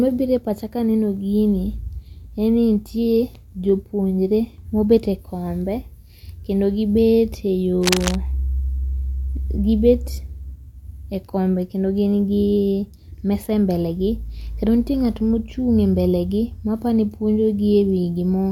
biro e pacha ka aneno gini en ni nitie jopuonjre mobet e kombe kendo gi bet e yo gibet e kombe kendo gin gi mesa e mbele gi. Kendo nitie ng'ato mochung' e mbele gi mapani puonjo gi e wi gimo